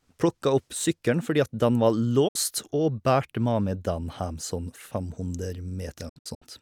Plukka opp sykkelen, fordi at den var låst, og bærte med meg den heim sånn fem hundre meter eller noe sånt.